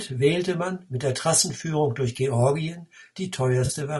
wählte man mit der Trassenführung durch Georgien die teuerste